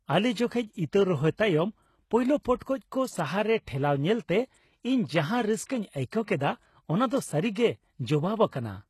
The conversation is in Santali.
ᱟᱞᱮ ᱡᱚᱠᱷᱮᱡ ᱤᱛᱟᱹ ᱨᱚᱦᱚᱭ ᱛᱟᱭᱚᱢ ᱯᱳᱭᱞᱳ ᱯᱚᱴᱠᱚᱡ ᱠᱚ ᱦᱟᱥᱟᱨᱮ ᱴᱷᱮᱞᱟᱣ ᱧᱮᱞᱛᱮ ᱤᱧ ᱡᱟᱸᱦᱟ ᱨᱟᱹᱥᱠᱟᱹᱧ ᱟᱹᱭᱠᱟᱹᱣ ᱠᱮᱫᱟ ᱚᱱᱟ ᱫᱚ ᱥᱟᱹᱨᱤᱜᱮ ᱡᱚᱣᱟᱣ ᱟᱠᱟᱱᱟ ᱾